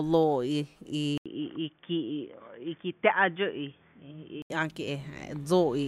lóo i i kii’ tⱥ’ dxó i ä’ kie’ dsoo i